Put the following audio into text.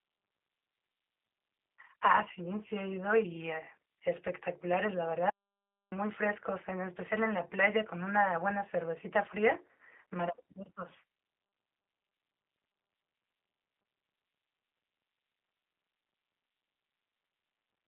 Ah, sí, sí he ido y eh, espectaculares, la verdad, muy frescos, en especial en la playa con una buena cervecita fría, maravillosos.